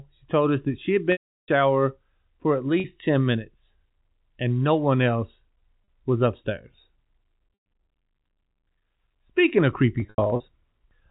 She told us that she had been shower for at least 10 minutes, and no one else was upstairs. Speaking of creepy calls,